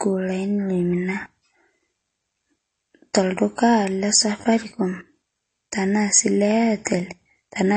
laini lino tolduka le Safaricom tanaa si le airtel tanaa